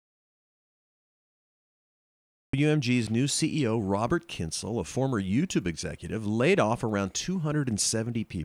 WMG's new CEO, Robert Kyncl, a former YouTube executive, laid off around 270 people.